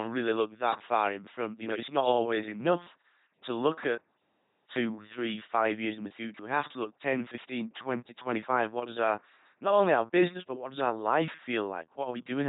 really look that far in front. You know, it's not always enough to look at two, three, five years in the future. We have to look 10, 15, 20, 25. What does our, not only our business, but what does our life feel like? What are we doing